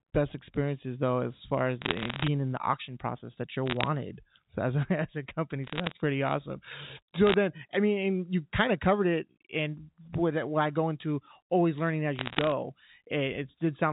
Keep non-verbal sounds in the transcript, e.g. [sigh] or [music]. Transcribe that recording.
best experiences though as far as the, being in the auction process that you're wanted so as a, [laughs] as a company so that's pretty awesome so then i mean you kind of covered it and what i go into always learning as you go it, it, did sound